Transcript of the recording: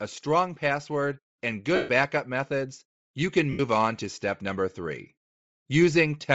a strong password, and good backup methods, you can move on to step number three using